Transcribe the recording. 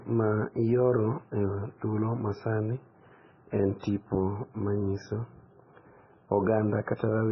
ma ioro e thuolo ma sani en tipo manyiso oganda kata